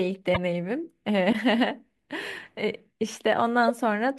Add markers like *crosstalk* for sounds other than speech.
de ilk deneyimim. *laughs* E, İşte ondan sonra